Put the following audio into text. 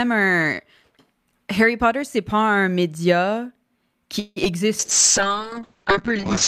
même un. Harry Potter, c'est pas un média qui existe sans un peu